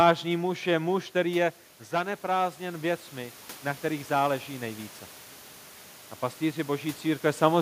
Rozvážný muž je muž, který je zaneprázdněn věcmi, na kterých záleží nejvíce. A pastýři Boží církve